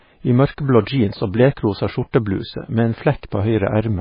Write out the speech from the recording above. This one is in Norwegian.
I mørkeblå jeans og blekrosa skjortebluse, med en flekk på høyre erme.